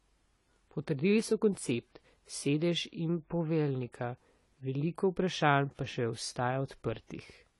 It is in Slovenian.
Potrdili so koncept, sedež in poveljnika, veliko vprašanj pa še ostaja odprtih.